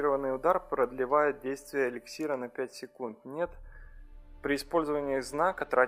удар продлевает действие эликсира на 5 секунд. Нет. Нет. При использовании знака